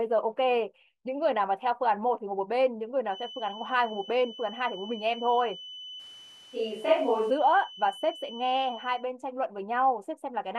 giờ ok, những người nào mà theo phương án một thì ngồi một bên, những người nào theo phương án 2 ngồi một bên, phương án 2 thì có mình em thôi. Thì sếp ngồi giữa và sếp sẽ nghe hai bên tranh luận với nhau, sếp xem là cái